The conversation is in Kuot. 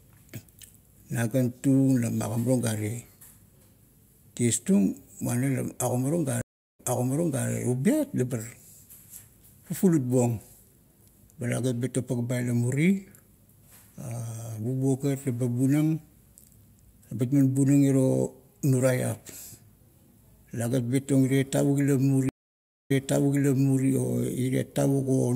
iro-nagantung la, magamarung gare, tiestung, muana, la, ogama-rung gare. Tubiat labar fufulutbuong. Ba lagat betong paga ba ila muri bubuo gat labai bunang ino nuraiap. Lagat betong irie tavuk ila muri o, irie tavuk o